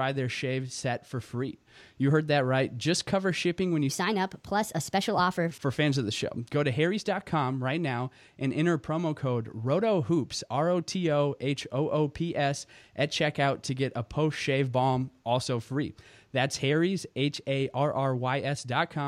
their shave set for free. You heard that right. Just cover shipping when you sign up, plus a special offer for fans of the show. Go to harrys.com right now and enter promo code ROTOHOOPS, R O T O H O O P S, at checkout to get a post shave balm also free. That's harrys, H A R R Y S.com,